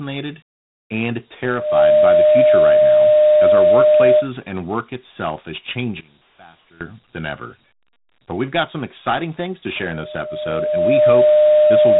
and terrified by the future right now as our workplaces and work itself is changing faster than ever. But we've got some exciting things to share in this episode, and we hope this will